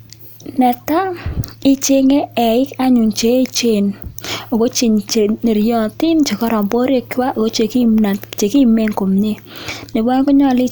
Netai ichenge eik anyun che echen ako cheneriotin che koron borwekwak ako che kimnot che kimen komie, nebo aeng konyolu